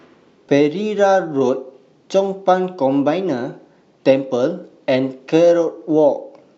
Pereira Road Chong Pang Combined Temple and Kerong Walk